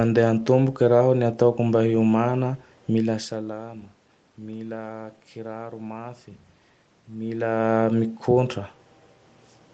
mandea an-tomboky raho. Ny ataoko mba hiomana: mila salama, mila kiraro mafe, mila minkontra.